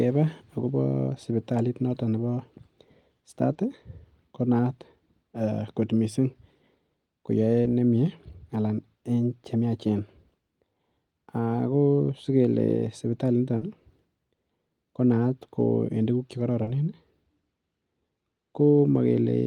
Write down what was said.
Ngeba akobo sipitalit noton nebo Start ih ko naat kot missing koyoe nemie anan chemiachen ako sikele sipitalit niton ko naat en tuguk chekororonen ko mokele